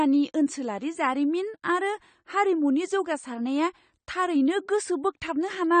ओनसोलारि जारिमिन आरो हारिमुनि जौगासारनाया थारैनो गोसो बोगथाबनो